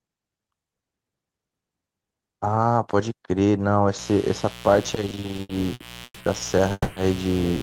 Ah, pode crer. Não, esse, essa parte aí de, da serra aí de, de Petrópolis eu não